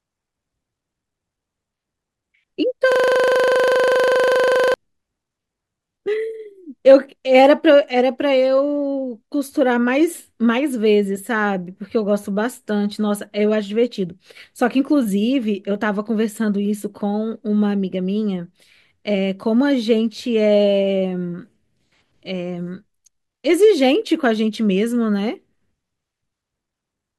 Então, eu era pra, era pra eu costurar mais, mais vezes, sabe? Porque eu gosto bastante, nossa, eu acho divertido. Só que, inclusive, eu tava conversando isso com uma amiga minha, é, como a gente é exigente com a gente mesmo, né?